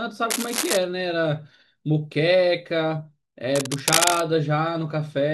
tu sabe como é que é, né? Era moqueca, é, buchada já no café,